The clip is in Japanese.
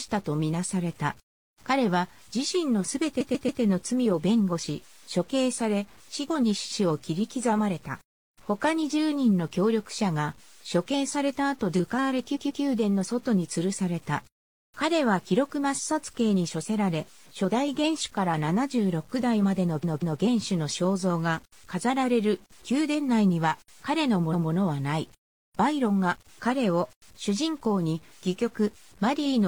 したとみなされた。彼は自身のすべての罪を弁護し、処刑され、死後に死死を切り刻まれた。他に10人の協力者が処刑された後ドゥカーレ宮殿の外に吊るされた。彼は記録抹殺刑に処せられ、初代元首から76代までの元首の肖像が飾られる宮殿内には彼のものはない。バイロンが彼を主人公に戯曲マリーの